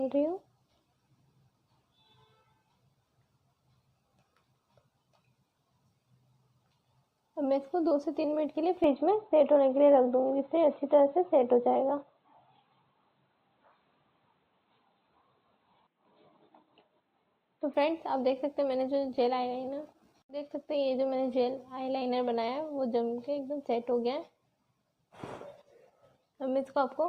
रही हूँ अब मैं इसको दो से तीन मिनट के लिए फ्रिज में सेट होने के लिए रख दूँगी जिससे अच्छी तरह से सेट हो जाएगा तो फ्रेंड्स आप देख सकते हैं मैंने जो जेल आया है ना देख सकते हैं ये जो मैंने जेल आईलाइनर बनाया है वो जम के एकदम सेट हो गया है अब मैं इसको आपको